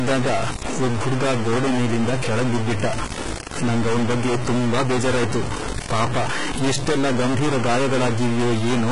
ಒಬ್ಬ್ ಹುಡ್ಗ ಗೋಡೆ ಮೇಲಿಂದ ಕೆಳಗ್ ಬಿದ್ಬಿಟ್ಟ. ನಂಗ್ ಅವ್ನ್ ಬಗ್ಗೆ ತುಂಬಾ ಬೇಜಾರಾಯ್ತು. ಪಾಪ ಎಷ್ಟೆಲ್ಲ ಗಂಭೀರ ಗಾಯಗಳಾಗಿವ್ಯೋ ಏನೋ